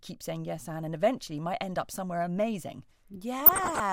keep saying yes, Anne, and eventually might end up somewhere amazing. Yeah.